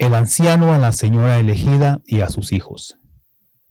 El anciano a la señora elegida y a sus hijos,